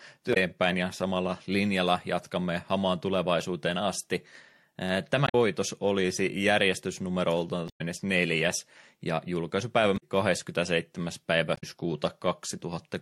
eteenpäin ja samalla linjalla jatkamme hamaan tulevaisuuteen asti. Äh, koitos olisi järjestysnumeroltansa 144. ja julkaisupäivämäärä 27. päivä syyskuuta